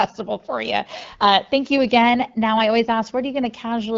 accessible for you. Uh, thank you again. Now I always ask, where do you going to casually